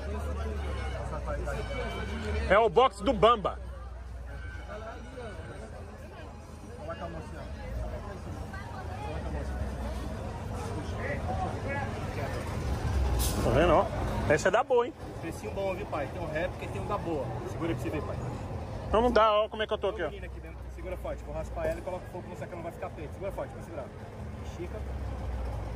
É o box do Bamba. Vai lá ali, ó. Tá vendo, ó? Essa é da boa, hein? Precinho bom, viu, pai? Tem um réplica e tem um da boa. Segura pra você ver, pai. Não, não dá, ó como é que eu tô aqui, ó. Aqui Segura forte, vou raspar ela e coloco fogo no sacão, não vai ficar preto. Segura forte, vou segurar. Estica.